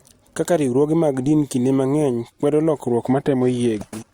Kaka Riwruoge mag din kinde mang�eny kwedo lokruok ma temo yiegi.